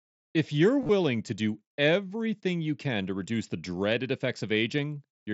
If you're willing to do everything you can to reduce the dreaded effects of aging, you're